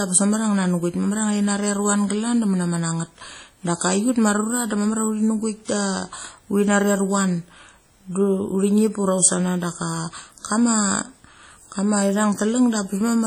bes mama a neuanuguit mamar a chi nari a ruchann glan de menna nget. Daka iut ma rurcha de mamar cha uchi nuguit da uthi nari a ruch a en du uchi nip nip ura u sanna. Daka kama, kama, ithang teleng da bes mamar